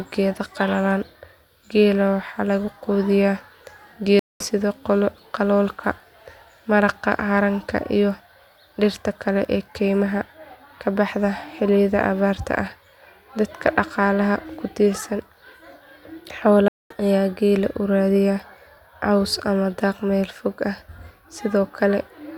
geedo qalalan geela waxaa lagu quudiyaa geedo sida qaloolka maraqa haranka iyo dhirta kale ee kaymaha ka baxda xilliyada abaarta ah dadka dhaqaalaha ku tiirsan xoolaha ayaa geela u raadiya caws ama daaq meel fog ah sidoo kale